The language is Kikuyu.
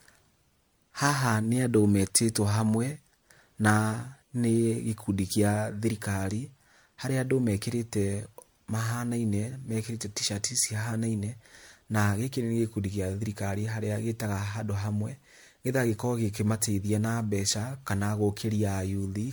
Haha nĩ andũ metĩtwo hamwe, na nĩ gikundi kĩa thirikari, harĩa andũ mekĩrĩte mahanaine mekĩrĩte t-shirt cihanaine, na gĩkĩ nĩ gĩkundi gĩa thirikari harĩa gĩtaga handũ hamwe , nĩgetha gikorwo cikimateithia na mbeca kana gũkĩria ayuthi